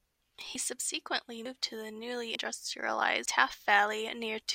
He subsequently moved to the newly industrialised Taff Valley near